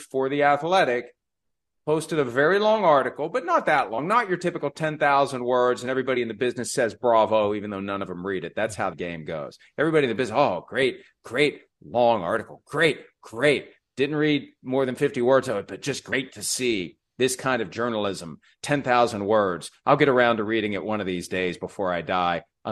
for the Athletic, posted a very long article, but not that long, not your typical 10,000 words. And everybody in the business says bravo, even though none of them read it. That's how the game goes. Everybody in the business, oh, great, great, long article. Great, great. Didn't read more than 50 words of it, but just great to see this kind of journalism 10,000 words. I'll get around to reading it one of these days before I die,